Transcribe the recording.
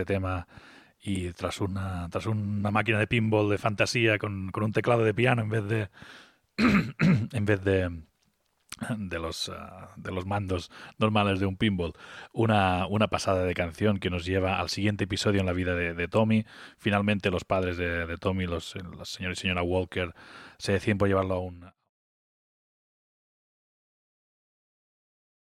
tema y tras una, tras una máquina de pinball de fantasía con, con un teclado de piano en vez de en vez de de los, eh, de los mandos normales de un pinball. Una, una, pasada de canción que nos lleva al siguiente episodio en la vida de, Tommy. Finalmente los padres de, Tommy, los, eh, señor y señora Walker, se deciden por llevarlo a un, a un cierto doctor que conocen eh, por ahí,